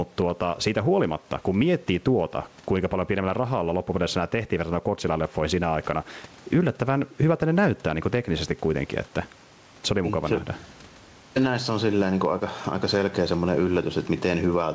Mutta tuota, siitä huolimatta, kun miettii tuota, kuinka paljon pienemmällä rahalla loppupeleissä nämä tehtiin verrattuna Godzilla-leffoihin siinä aikana. Yllättävän hyvältä ne näyttää niin kuin teknisesti kuitenkin, että se oli mukava niin, se, nähdä. Näissä on silleen, niin kuin aika, aika selkeä semmoinen yllätys, että miten hyvältä